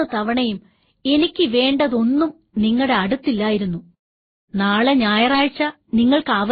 തവണയും എനിക്ക് വേണ്ടതൊന്നും നിങ്ങടെ അടുത്തില്ലായിരുന്നു ,നാളെ ഞായറാഴ്ച നിങ്ങൾക്ക്